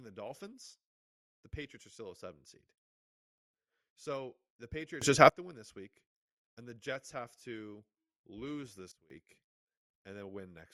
the Dolphins, the Patriots are still a seven seed. So the Patriots just have to win this week, and the Jets have to lose this week and then win next